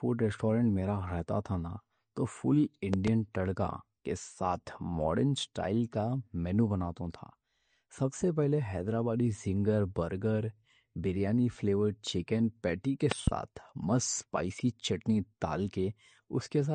فوڈ ریسٹورنٹ میرا رہتا تھا نا تو فُلی انڈین تڑکا کے ساتھ ماڈرن اسٹائل کا مینو بناتوں تھا۔ سب سے پہلے حیدرآبادی زنگر برگر، بریانی فلیور چکن پیٹی کے ساتھ مس اسپائسی چٹنی ڈال کے، اس کے ساتھ